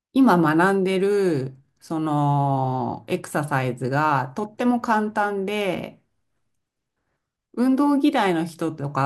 今学んでる、その、エクササイズがとっても簡単で、運動嫌いの人と